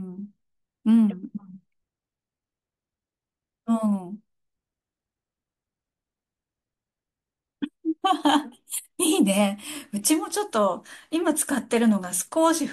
ん。うん。うん。いいね。うちもちょっと、今使ってるのが少し